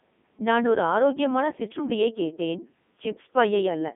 நான் ஒரு ஆரோக்கியமான சிற்றுண்டியைக் கேட்டேன், சிப்ஸ் பையை அல்ல!